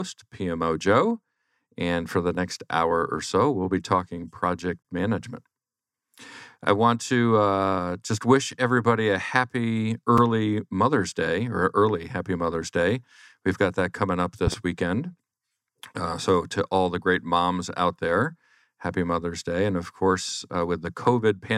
host, PMO Joe, and for the next hour or so, we'll be talking project management. I want to uh, just wish everybody a happy early Mother's Day or early Happy Mother's Day. We've got that coming up this weekend. Uh, so, to all the great moms out there, happy Mother's Day. And of course, uh, with the COVID